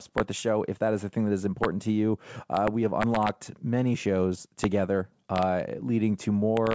support the show if that is the thing that is important to you. Uh, we have unlocked many shows together, uh, leading to more